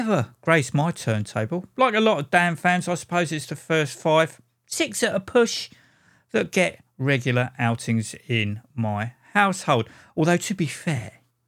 ever grace my turntable. Like a lot of damn fans, I suppose it's the first five, six at a push that get regular outings in my household. Although, to be fair,